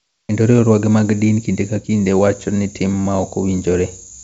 Kendo riwruoge mag din kinde ka kinde wacho ni tim ma ok owinjore .